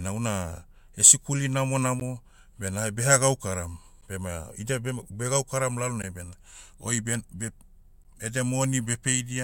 bena una, esikuli namonamo, bena hai beha gaukaram, bem, idia bema- begaukaram lalonai bena, oi ben- beh- edia moni beh peidiam,